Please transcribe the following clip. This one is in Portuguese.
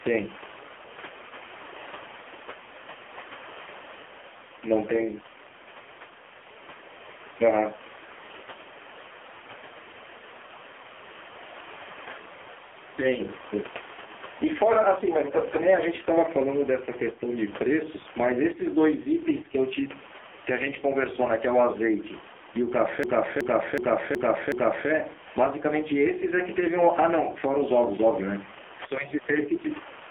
sim, não tem. Aham, Sim, sim. E fora, assim, mas ta- também a gente estava falando dessa questão de preços, mas esses dois itens que eu te, que a gente conversou, né, que é o azeite e o café, basicamente esses é que teve um, ah não, fora os ovos, óbvio, né? São esses três que ti-